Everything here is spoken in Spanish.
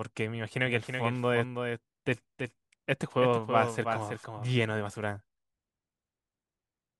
porque me imagino que el fondo de, de este juego va a ser como lleno de basura.